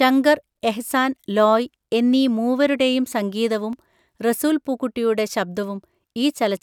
ശങ്കർ എഹ്‌സാൻ ലോയ് എന്നീ മൂവരുടെയും സംഗീതവും റസൂൽ പൂക്കുട്ടിയുടെ ശബ്ദവും ഈ